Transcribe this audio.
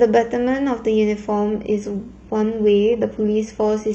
the betterment of the uniform is one way the police force is